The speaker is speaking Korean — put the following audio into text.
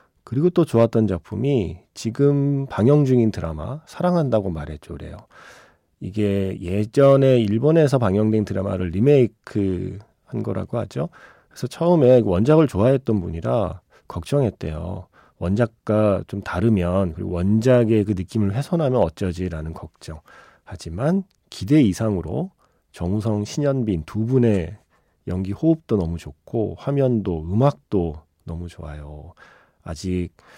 그리고 또 좋았던 작품이 지금 방영 중인 드라마 사랑한다고 말했죠래요. 이게 예전에 일본에서 방영된 드라마를 리메이크 한 거라고 하죠. 그래서 처음에 원작을 좋아했던 분이라 걱정했대요. 원작과 좀 다르면 그리고 원작의 그 느낌을 훼손하면 어쩌지라는 걱정. 하지만 기대 이상으로 정우성, 신현빈 두 분의 연기 호흡도 너무 좋고 화면도 음악도 너무 좋아요. 아직